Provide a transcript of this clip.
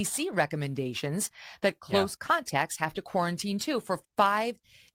recommendations that close yeah. contacts have to quarantine too for five